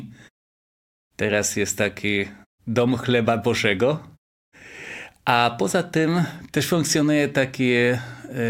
teraz jest taki Dom Chleba Bożego. A poza tym też funkcjonuje takie e,